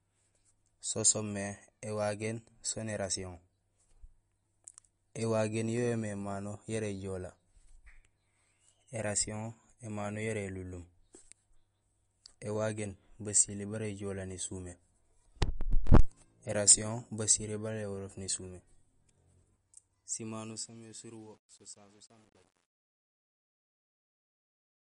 so soomé éwagéén sén érasihon. Ēwagéén yo yoomé émano yara éjoolee; Ērasihon émano yara élunlum. Ēwagéén basilé bara éjoolee nésumé, érasihon basilé bara éholoof nésumé. Simano saamé surubo so sasu saan ubaj mé.